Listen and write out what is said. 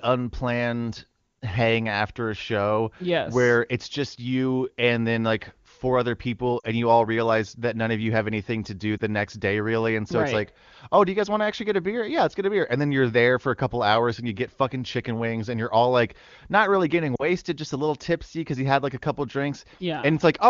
unplanned hang after a show yes. where it's just you and then like four other people and you all realize that none of you have anything to do the next day really and so right. it's like oh do you guys want to actually get a beer yeah let's get a beer and then you're there for a couple hours and you get fucking chicken wings and you're all like not really getting wasted just a little tipsy because you had like a couple drinks yeah and it's like oh